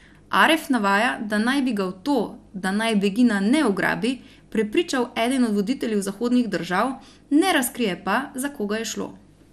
Aref navaja, da naj bi ga v to, da naj Begina ne ugrabi, prepričal eden od voditeljev zahodnih držav, ne razkrije pa, za koga je šlo.